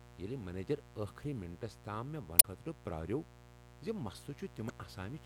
ییلِہ منیجر ٲخری منٹس تام مےٚ خٲطرٕ پراریوو زِ مسلہٕ چھ تِمن اسامہِ